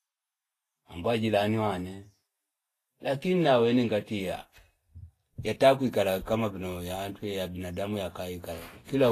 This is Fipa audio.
Mpajilani wane. Lakini na weningatia. Yataku ikala kama pino ya antwe ya binadamu ya kaikala.